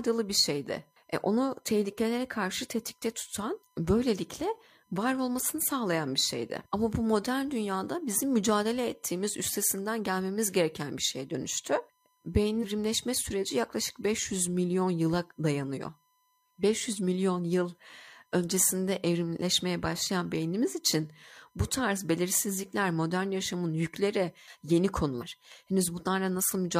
faydalı bir şeydi. E, onu tehlikelere karşı tetikte tutan, böylelikle var olmasını sağlayan bir şeydi. Ama bu modern dünyada bizim mücadele ettiğimiz, üstesinden gelmemiz gereken bir şeye dönüştü. Beynin evrimleşme süreci yaklaşık 500 milyon yıla dayanıyor. 500 milyon yıl öncesinde evrimleşmeye başlayan beynimiz için bu tarz belirsizlikler modern yaşamın yükleri yeni konular. Henüz bunlarla nasıl